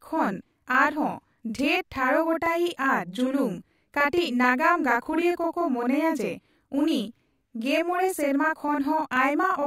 ᱠᱷᱚᱱ ᱟᱨᱦᱚᱸ ᱰᱷᱮᱨ ᱴᱷᱟᱲᱚ ᱜᱚᱴᱟᱭᱤᱡ ᱟᱨ ᱡᱩᱞᱩᱝ, ᱠᱟᱴᱤᱪ ᱱᱟᱜᱟᱢ ᱜᱟᱹᱠᱷᱩᱲᱤᱭᱟᱹ ᱠᱚᱠᱚ ᱢᱚᱱᱮᱭᱟ ᱡᱮ ᱩᱱᱤ ᱜᱮᱢᱚᱬ ᱥᱮᱨᱢᱟ ᱠᱷᱚᱱ ᱦᱚᱸ ᱟᱭᱢᱟ